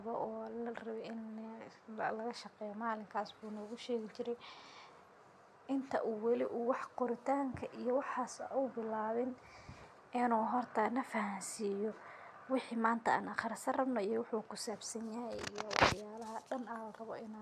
larawe in lagashaqeyo malinkas wu nugushegi jire inta wali oo waxa qoritanka iyo waxa u bilawin inu horta nafahamsiyo wixi manta an aqrisan rabno iyo wuxu kuhisabsanyahay iyo wax yalaha daan aa larawo inaa